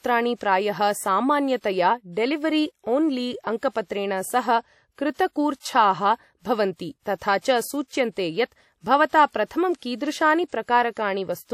प्रायः सामान्यतया delivery only अङ्कपत्रेण सह कृतकूर्च्छाः भवन्ति, तथा च सूच्यन्ते यत् भवता प्रथमं कीदृशानि प्रकारकाणि